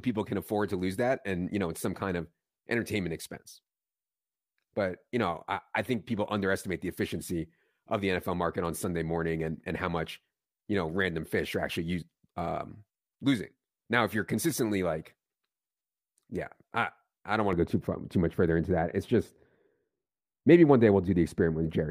people can afford to lose that. And, you know, it's some kind of entertainment expense. But, you know, I, I think people underestimate the efficiency of the NFL market on Sunday morning and, and how much, you know, random fish are actually use, um, losing. Now, if you're consistently like, yeah, I, I don't want to go too far, too much further into that. It's just maybe one day we'll do the experiment with Jerry